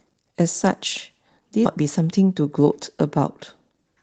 as such this not be something to gloat about